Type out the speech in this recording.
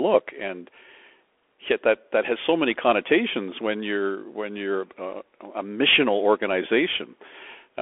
look. And that that has so many connotations when you're when you're uh, a missional organization.